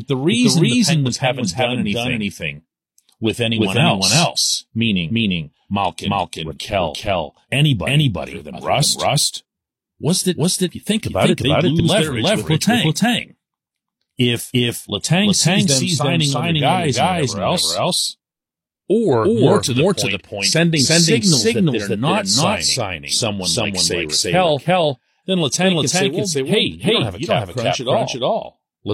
that the reason the Penguins haven't done anything with anyone else, meaning Malkin, Rakell, anybody other than Rust, was that if you think about it, they'd lose leverage with Letang if Letang sees them signing other guys and whatever else, or more to the point, sending signals that they're not signing someone like, say, Rakell, then Letang can say, well, hey, you don't have a cap crunch at all.